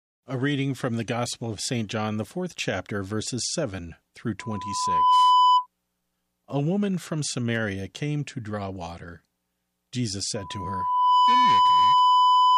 A reading from the Gospel of St. John, the fourth chapter, verses 7 through 26. A woman from Samaria came to draw water. Jesus said to her, Give me a drink.